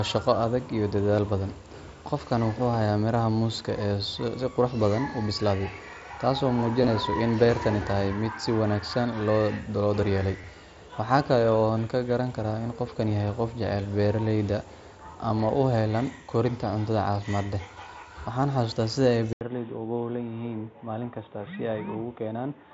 shaqo adag iyo dadaal badan. Qofkani wuxuu hayaa miraha muuska ah ee si qurux badan u bislaaday, taasoo muujinaysa in beertani tahay mid si wanaagsan loo daryeelay. Waxa kale oo aan ka garan karaa in qofkani yahay qof jecel beeralayda ama u heellan korinta cunto caafimaad leh. Waxaan xasuustaa sida ay beeralaydu ugu hawlan yihiin maalinkasta si ay u keenaan